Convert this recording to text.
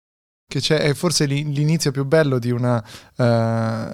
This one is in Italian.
che è forse l'inizio più bello di una, uh,